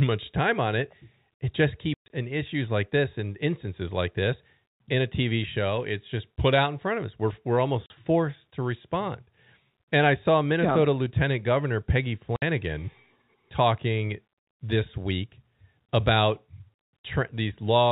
much time on it, it just keeps in issues like this and instances like this in a TV show. It's just put out in front of us. We're we're almost forced to respond. And I saw Minnesota yeah. Lieutenant Governor Peggy Flanagan talking this week about tra- these laws